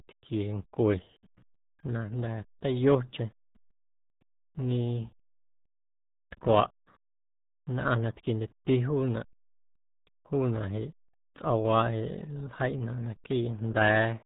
nantquiencue na jnda̱ teiyocheⁿ ñetcwaꞌ nnꞌaⁿ na tquiendyeti juunaꞌ, juunaꞌ jeꞌ tsꞌo̱o̱waaꞌ jeꞌ nljeiꞌnaꞌ naquiiꞌ jnda̱a̱